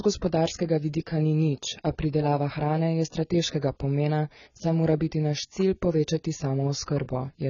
gospodarskega vidika ni nič, a pridelava hrane je strateškega pomena, saj mora biti naš cilj povečati samooskrbo,